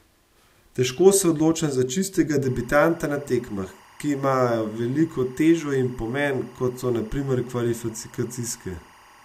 Težko se odločam za čistega debitanta na tekmah, ki imajo veliko težo in pomen, kot so na primer kvalifikacijske.